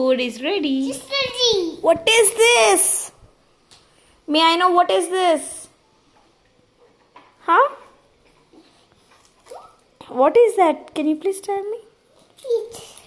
is ready. What is this? May I know what is this? Huh? What is that? Can you please tell me? Eat.